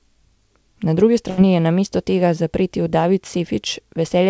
Na drugi strani je namesto tega zapretil David Sefič, veselje